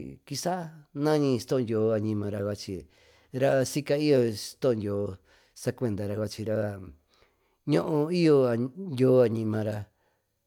kisaa nañi studyio sacuendara añimara cuachi raa yucua ñoo y yo dyoo añimara